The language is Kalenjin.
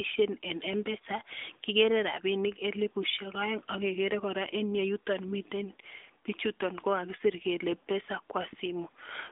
keboishien en mpesa, kikere rapinik elifusiek oeng, ak kekere kora en iyeuton mitten bichuton KO Ka kakisir kele pesa kwa simu so